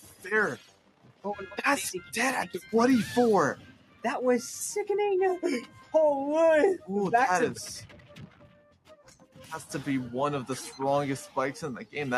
fair. Oh, That's dead at 24. That was sickening! Holy! Oh, Ooh, that is... Has to be one of the strongest spikes in the game,